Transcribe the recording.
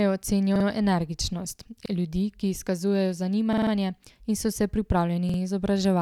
cenijo energičnost, ljudi, ki izkazujejo zanimanje in so se pripravljeni izobraževati.